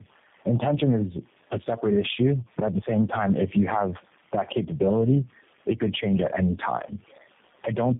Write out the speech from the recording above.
Intention is a separate issue, but at the same time, if you have that capability, it could change at any time. I don't